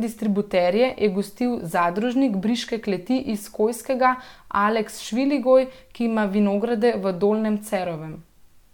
distributerje je gostil zadružnik briške kleti iz Kojskega Aleks Šviligoj, ki ima vinograde v Dolnjem Cerovem.